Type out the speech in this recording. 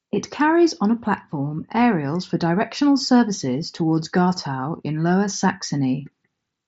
It carries on a platform aerials for directional services toward Gartow in Lower Saxony.